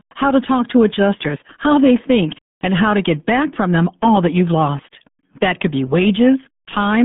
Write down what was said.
how to talk to adjusters, how they think, and how to get back from them all that you've lost. That could be wages, time,